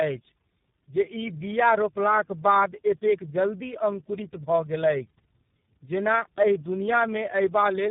अछि जे ई बिया रोपलाक बाद एतेक जल्दी अङ्कुरित भऽ गेलैक। जेना एहि दुनियामे अयबा लेल